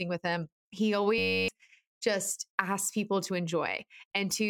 with him, he always just ask people to enjoy and to